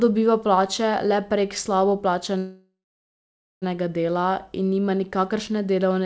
dobiva plače le prek slabo plačanega dela in nima nikakršne delovne